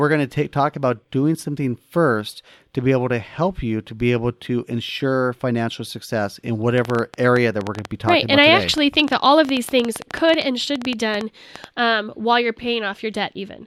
we're going to talk about doing something first to be able to help you to be able to ensure financial success in whatever area that we're going to be talking right. about. And today. I actually think that all of these things could and should be done um, while you're paying off your debt, even.